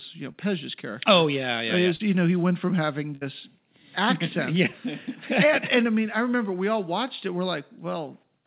you know Pej's character. Oh yeah, yeah, Is yeah. you know he went from having this accent, yeah, and, and I mean I remember we all watched it. We're like, well,